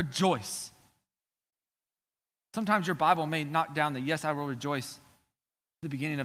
rejoice. Sometimes your Bible may knock down the yes, I will rejoice the beginning of